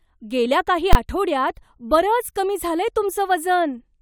गेल्या काही आठवड्यांत बरंच कमी झालंय तुमचं वजन!